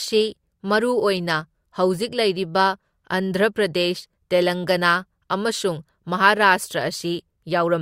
ꯑꯁꯤ ꯃꯔꯨ ꯑꯣꯏꯅ ꯍꯧꯖꯤꯛ ꯂꯩꯔꯤꯕ ꯑꯟꯙ꯭ꯔ ꯄ꯭ꯔꯗꯦꯁ, ꯇꯦꯂꯪꯒꯅꯥ ꯑꯃꯁꯨꯡ ꯃꯍꯥꯔꯥꯁꯇ꯭ꯔ ꯑꯁꯤ ꯌꯥꯎꯔꯝꯃꯤ꯫